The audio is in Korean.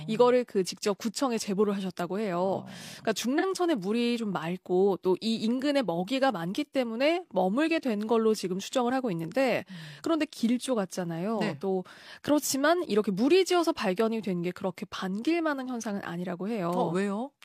이거를 그 직접 구청에 제보를 하셨다고 해요. 어. 그러니까 중랑천의 물이 좀 맑고 또 이 인근에 먹이가 많기 때문에 머물게 된 걸로 지금 추정을 하고 있는데 음. 그런데 길조 같잖아요. 네. 또 그렇지만 이렇게 물이 지어서 발견이 된 게 그렇게 반길만한 현상은 아니라고 해요. 어, 왜요?